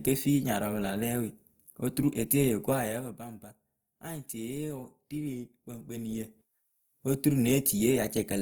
ke fii nyarʊ pɨ la lɛ we oturu etie yo ko a yǝ pǝ baŋba anyɩŋ tieye wǝ ri rɨ kpekpeniyǝ otur ne otuye ya cɛkɛlɛ